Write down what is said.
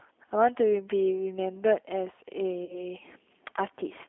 I want to be remembered as a artist